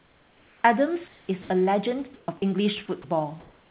Adams is a legend of English football